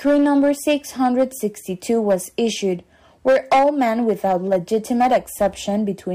number 662 was issued, were all men without legitimate exception between